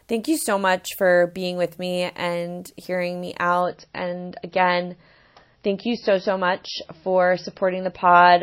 thank you so much for being with me and hearing me out. And again, thank you so, so much for supporting the pod,